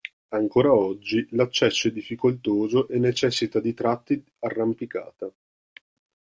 Ancora oggi l'accesso è difficoltoso e necessita di tratti arrampicata.